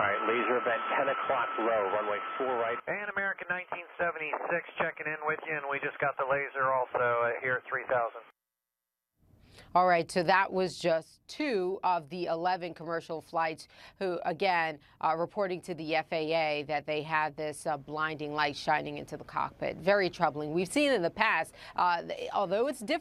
right, laser event 10 o'clock low, runway 4 right. And American 1976 checking in with you, and we just got the laser also uh, here at 3000. All right, so that was just two of the 11 commercial flights who, again, are reporting to the FAA that they had this uh, blinding light shining into the cockpit. Very troubling. We've seen in the past, uh, they, although it's